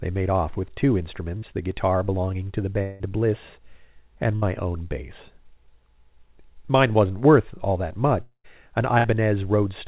They made off with two instruments, the guitar belonging to the band Bliss and my own bass. Mine wasn't worth all that much, an Ibanez Roadstar